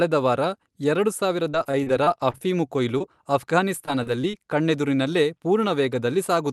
ಕಳೆದ ವಾರ, ಎರಡು ಸಾವಿರದ ಐದರ ಅಫೀಮು ಕೊಯ್ಲು, ಅಫ್ಘಾನಿಸ್ತಾನದಲ್ಲಿ, ಕಣ್ಣೆದುರಿನಲ್ಲೇ ಪೂರ್ಣವೇಗದಲ್ಲಿ